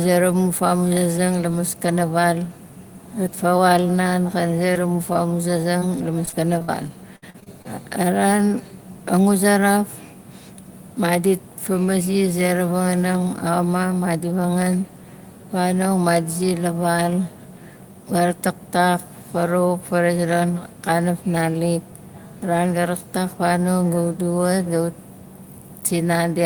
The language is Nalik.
zera mu famuzazang la maskana val gat fawaul nan pana zera mu famuzazang la maskana val a ran a nguzaraf madit famazi a zera vanganang axamam madi vangan fanong madi zi la val gat rataktak farawauk faraxai zonon kana fufnalik a ran gai ratak fanong ga uli wat ga wat sinandi